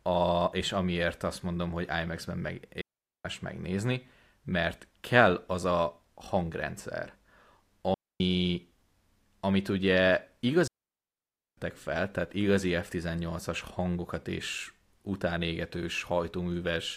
a, és amiért azt mondom, hogy IMAX-ben meg, érdemes megnézni, mert kell az a hangrendszer, ami, amit ugye igazi vettek fel, tehát igazi F-18-as hangokat és utánégetős, hajtóműves,